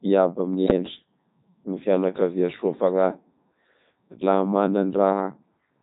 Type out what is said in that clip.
i Aba am i Endry, gny fianakavia soa fagnahy. Laha mana ny raha